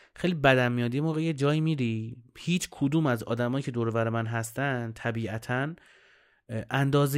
خیلی بدم میاد یه موقع یه جایی میری هیچ کدوم از آدمایی که دور من هستن طبیعتا اندازه